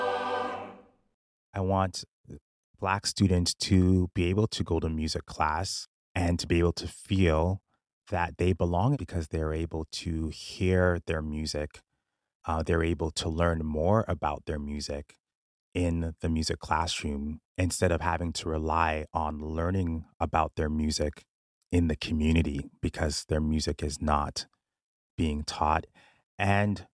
want Black students to be able to go to music class and to be able to feel that they belong because they're able to hear their music. Uh, they're able to learn more about their music in the music classroom instead of having to rely on learning about their music in the community because their music is not being taught. And